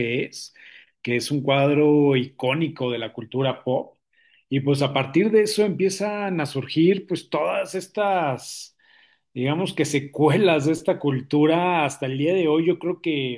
que es, que es un cuadro icónico de la cultura pop. Y pues a partir de eso empiezan a surgir pues todas estas digamos que secuelas de esta cultura hasta el día de hoy. Yo creo que,